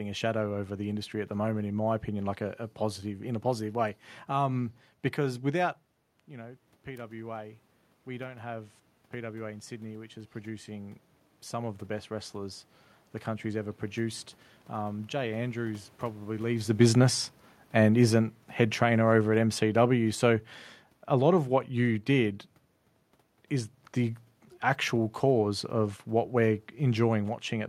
a shadow over the industry at the moment, in my opinion, like a, a positive in a positive way. Um, because without you know PWA, we don't have PWA in Sydney, which is producing some of the best wrestlers the country's ever produced. Um, Jay Andrews probably leaves the business and isn't head trainer over at MCW. So a lot of what you did is the actual cause of what we're enjoying watching at